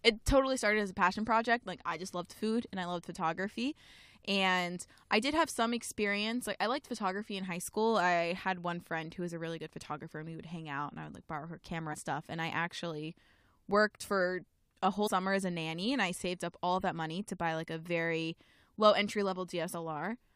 it totally started as a passion project. Like, I just loved food and I loved photography. And I did have some experience. Like, I liked photography in high school. I had one friend who was a really good photographer, and we would hang out and I would like borrow her camera stuff. And I actually worked for a whole summer as a nanny and I saved up all that money to buy like a very low entry level DSLR